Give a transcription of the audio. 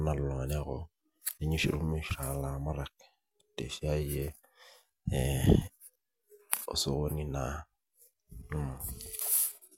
nalulung'a tesiai osokoni naa